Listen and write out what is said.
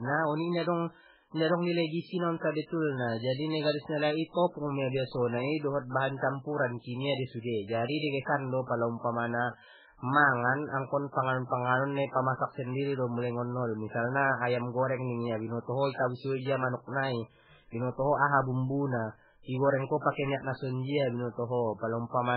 na oni inda dong indo dong nilai gizi na on sabetulna jadi na i gadis ni alai i topung mia biasona i dohot bahan campuran kimia dei sude jadi degesan do pala umpamana mangan angkon panganon panganon na i pamasak sendiri do mulai ngon nol misalna ayam goreng ningia binotoho i tabusi ho ijia manuk nai binoto ho aha bumbuna i goreng ko pake miak na sonjia binotoho pala umpamana